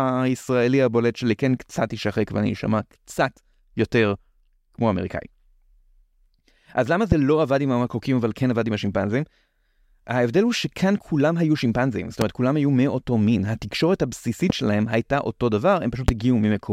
הישראלי הבולט שלי כן קצת יישחק ואני אשמע קצת יותר כמו אמריקאי. אז למה זה לא עבד עם המקוקים אבל כן עבד עם השימפנזים? ההבדל הוא שכאן כולם היו שימפנזים, זאת אומרת כולם היו מאותו מין, התקשורת הבסיסית שלהם הייתה אותו דבר, הם פשוט הגיעו ממקומות